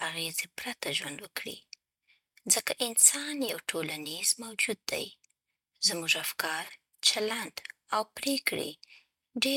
اغېزې پرته ژوند وکړي، ځکه انسان یو ټولنیز موجود دی. زموږ افکار، چلند، او پرېکړې ډېری